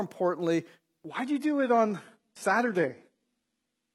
importantly, why would you do it on Saturday?